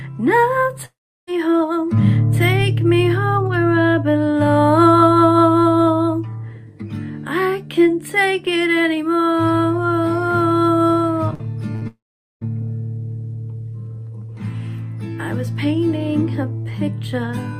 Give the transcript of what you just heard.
Now me home. take it anymore. I was painting a picture.